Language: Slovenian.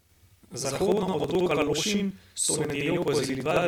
Zahodno od otoka Lošinj so v nedeljo opazili dva